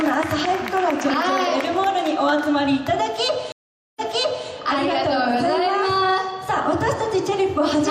今日とエルモールにお集まりいただきありがとうございますさあ私たちチェリップを初